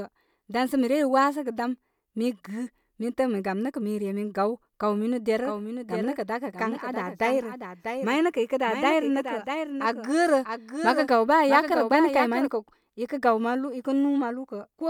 kə', dan sə mi rei waasəgə dam sə mi gɨɨ. mi tāā min gam nə kə' min gaw kaw minu derə. Gam nə' kə' dakə kaŋ aa daa davə. May nə i kə daa dairə nə kə aa gəərə. Mə kə gaw bə aa yakərə. Gbani kai mani kə' i kə gaw malu i kə nuu malu kə ko